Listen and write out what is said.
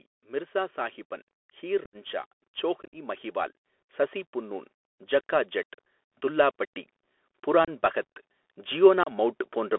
Mirza Sahiban, Heer Ranjha, Sohni Mahiwal, Sassi Punnun, Jagga Jatt, Dulla Bhatti, Puran Bhagat, Jeona Maur